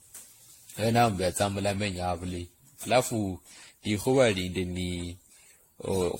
wenao muvetsanga mulamenyanga vulai, alafu likhuva lindi ni